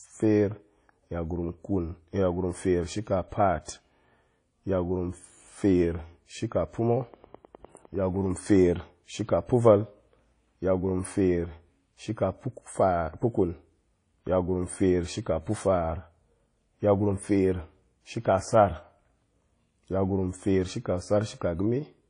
feer, yagurum ƙun, yagurum feer shika paat, yagurum feer shika pa̱ma̱, yagurum feer shika pa̱vel, yagurum feer shika pa̱- faar, paƙun, yagurum feer shika pa̱faar, yagurum feer shika sar, yagurum feer shika ga̱me.